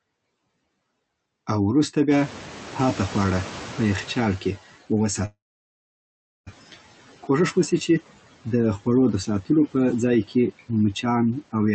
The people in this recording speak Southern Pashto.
او وروسته بیا پاته خواړه په یخچال کی وساتل کوښښ وسی چی د خوړو د ساتلو په ځآی کی مچان اویا